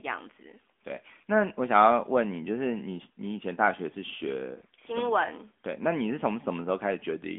样子。对，那我想要问你，就是你，你以前大学是学新闻，对，那你是从什么时候开始决定